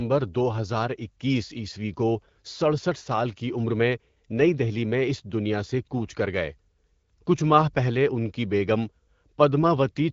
دو ہزار اکیس عیسوی کو سڑسٹھ سال کی عمر میں نئی دہلی میں اس دنیا سے کوچ کر گئے کچھ ماہ پہلے، ان کی بیگم پدماوتی